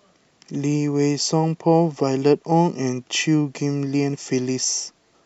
Lee Wei Song Paul Violet Oon and Chew Ghim Lian Phyllis